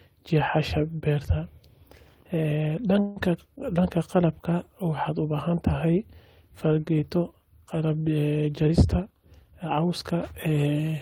jeexyada beerta. Dhanka qalabka, waxaad u baahan tahay fargeeto, qalab jarista cawska,